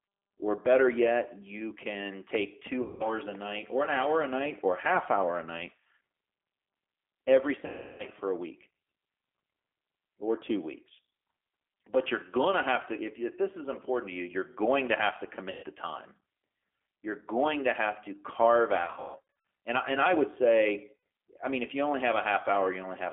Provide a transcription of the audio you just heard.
Or better yet, you can take two hours a night, or an hour a night, or half hour a night every single for a week or two weeks. But you're going to have to, if, if this is important to you, you're going to have to commit the time. You're going to have to carve out. And I, and I would say, I mean, if you only have a half hour, you only have